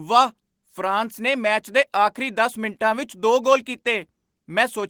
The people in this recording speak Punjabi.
ਵਾਹ! ਫਰਾਂਸ ਨੇ ਮੈਚ ਦੇ ਆਖਰੀ ਦਸ ਮਿੰਟਾਂ ਵਿੱਚ ਦੋ ਗੋਲ ਕੀਤੇ! ਮੈਂ ਸੋਚਿਆ